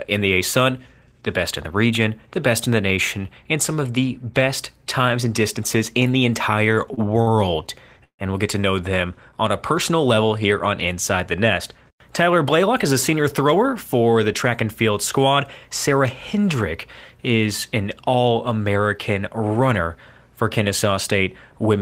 in the ASUN, the best in the region, the best in the nation, and some of the best times and distances in the entire world. And we'll get to know them on a personal level here on Inside the Nest. Tyler Blaylock is a senior thrower for the track and field squad. Sarah Hendrick is an All American runner for Kennesaw State women's